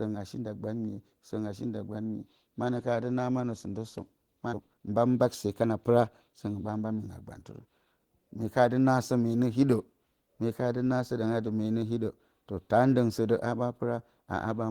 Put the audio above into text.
sǝngɨn ashi nda gbam miye sǝngɨn ashi nda gbam miye manǝ kana naa manǝ sɨnǝ som mana som mbak mbak se kana pɨra mya kana dɨ naasǝ adɨ myene hiɗo taa ndǝng sǝ a ɓa pɨra a